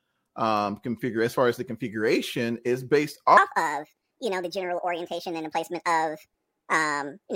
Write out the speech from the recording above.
um, configure, as far as the configuration, is based off of, you know, the general orientation and the placement of, um, you